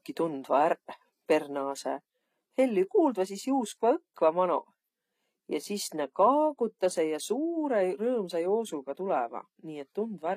tundvaq ärq pernaasõ. Hellü kuuldvaq, sis juuskvaq õkva manoq. Ja sis nääq kaagutasõq ja suurõ rõõmsa joosugaq tulõvaq. Nii et tundvaq